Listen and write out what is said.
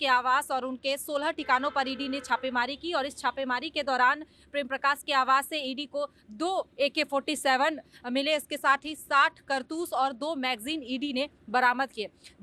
के आवास और उनके सोलह ठिकानों पर ईडी ने छापेमारी की और इस छापेमारी के दौरान प्रेम प्रकाश के आवास से ईडी को दो ए के फोर्टी सेवन मिले इसके साथ ही साठ करतूस और दो मैगजीन ईडी ने बरामद किए